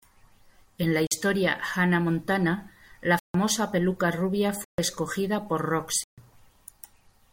En la historia "Hannah Montana", la famosa peluca rubia fue escogida por Roxy.